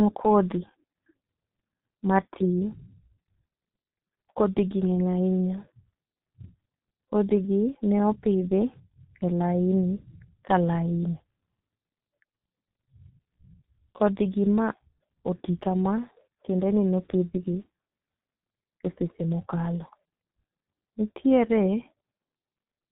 kodhi mati ,kodhigi ng'eny ahinya. kodhigi ne opidhi e laini ka laini. Kodhigi ma oti kama, tiende ni nopidhgi e seche mokalo. Nitiere